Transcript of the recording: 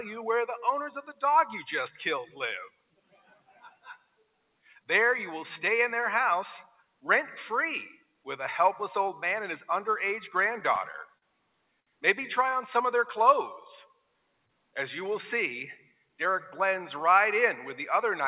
you where the owners of the dog you just killed live. there you will stay in their house rent free with a helpless old man and his underage granddaughter. Maybe try on some of their clothes. As you will see, Derek blends right in with the other